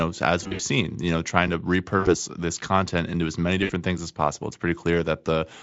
know as we've seen you know trying to repurpose this content into as many different things as possible it's pretty clear that the